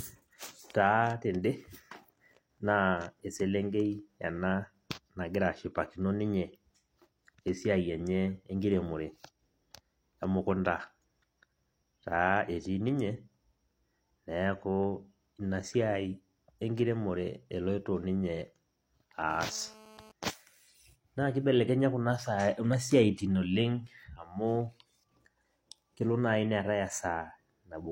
taa tene, naa eselenkei ena nagira ashipakino ninye esiai enye enkiremore. Emukunda taa etii ninye, neeku inasiai enkiremore eloito ninye aas. Nakibelekenya kuna siaitin oleng' amu kelo nai neetae esaa